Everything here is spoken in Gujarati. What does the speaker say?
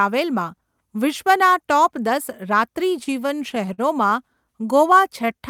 ટ્રાવેલમાં વિશ્વના ટોપ દસ રાત્રિ જીવન શહેરોમાં ગોવા છઠ્ઠા